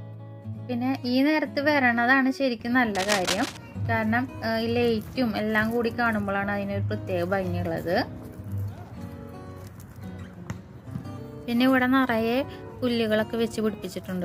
പിന്നെ ഈ നേരത്ത് വരണതാണ് ശരിക്കും നല്ല കാര്യം കാരണം ഈ ലൈറ്റും എല്ലാം കൂടി കാണുമ്പോഴാണ് അതിനൊരു പ്രത്യേക ഭംഗിയുള്ളത് പിന്നെ ഇവിടെ നിറയെ പുല്ലുകളൊക്കെ വെച്ച് പിടിപ്പിച്ചിട്ടുണ്ട്